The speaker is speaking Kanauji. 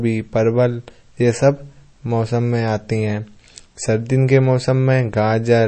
परवल यह सब सब्जियां आती हैं। सर्दियों के मौसम में गाजर,